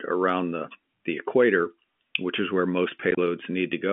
around the the equator, which is where most payloads need to go,